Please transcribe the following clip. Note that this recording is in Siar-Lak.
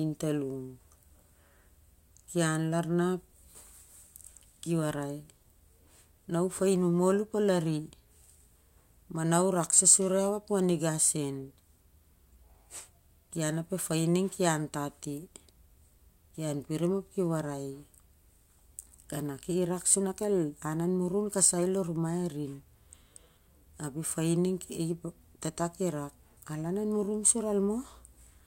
fain momol u ap ol an ma na u rak sa sur iau ap u a nigau sen ian ap ep fain ning ki antati ian pirim ap ki warai i kanak ni rak el lan murun kasai lommai a ring ap i ep fain ning ki e tata i rak al lan an mrum sur al moh?